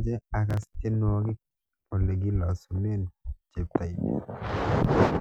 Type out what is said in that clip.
agaas tyenwogikab olegilosunen cheptailel